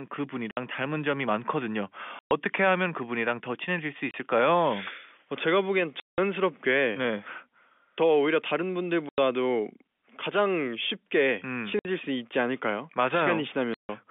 그분이랑 닮은 점이 많거든요. 어떻게 하면 그분이랑 더 친해질 수 있을까요? 어, 제가 보기엔 자연스럽게 네. 더 오히려 다른 분들보다도 가장 쉽게 음. 친해질 수 있지 않을까요? 맞아요. 시간이 지나면서